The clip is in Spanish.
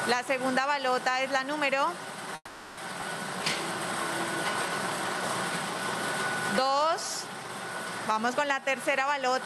La segunda balota es la número Vamos con la tercera balota,